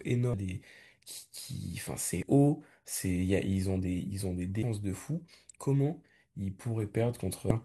énorme, des, qui, qui- enfin, c'est haut, c'est, il y a- ils ont des, ils ont des défenses de fou. Comment ils pourraient perdre contre n'importe